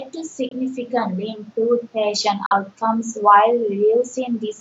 to significantly improved patient outcomes while reducing